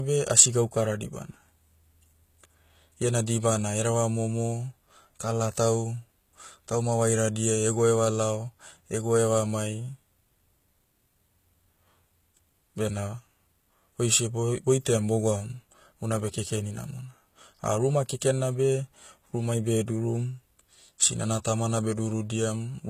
nabe asi gaukara dibana. Iena diba na hereva momo, kalatau, tauma vairadiai hegoeva lao, hegoeva mai, bena, oise boh- boitam bogwaum, unabe kekeni namona. A ruma keken na beh, rumai behedurum, sinana tamana bedurudiam,